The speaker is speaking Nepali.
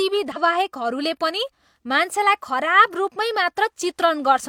टिभी धारावाहेकहरूले पनि मान्छेलाई खराब रूपमै मात्र चित्रण गर्छन्।